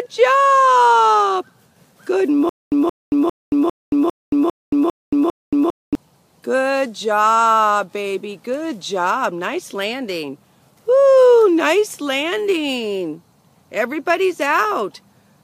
job. Good Good job, baby. Good job. Nice landing. Woo, nice landing. Everybody's out.